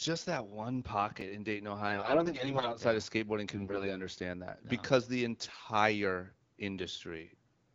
just that one pocket in Dayton, Ohio. I don't think anyone outside yeah. of skateboarding can really understand that no. because the entire industry